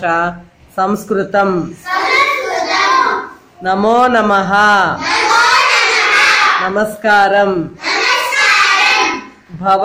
సంస్కృతం నమో నమ నమస్కారం